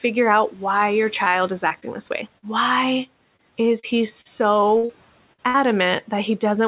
figure out why your child is acting this way. Why is he so adamant that he doesn't